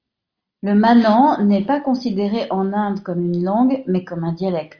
Le mannan n'est pas considéré, en Inde, comme une langue mais comme un dialecte.